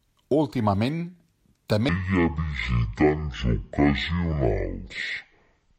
Últimament també hi ha visitants ocasionals